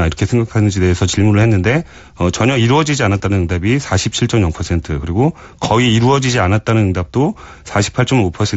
이렇게 생각하는지 대해서 질문을 했는데 어, 전혀 이루어지지 않았다는 응답이 47.0% 그리고 거의 이루어지지 않았다는 응답도 48.5%에